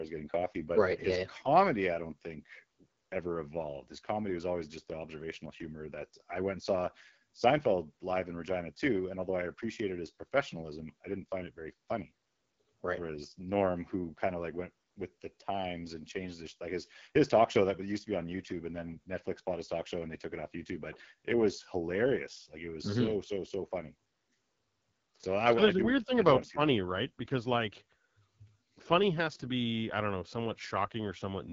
getting coffee, but right, his yeah. comedy, I don't think ever evolved. His comedy was always just the observational humor that I went and saw Seinfeld live in Regina too. And although I appreciated his professionalism, I didn't find it very funny. Right. Whereas Norm, who kind of like went with the times and changed this like his his talk show that used to be on YouTube and then Netflix bought his talk show and they took it off YouTube, but it was hilarious. Like it was mm-hmm. so so so funny. So, I, there's I do, a weird thing about funny, that. right? Because like funny has to be I don't know somewhat shocking or somewhat